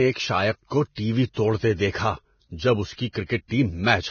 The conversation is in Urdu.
ایک شائق کو ٹی وی توڑتے دیکھا جب اس کی کرکٹ ٹیم میچ